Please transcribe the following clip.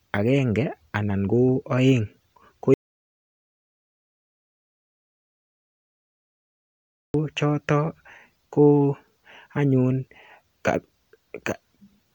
akenge ana ko oeng' ko choto ko anyun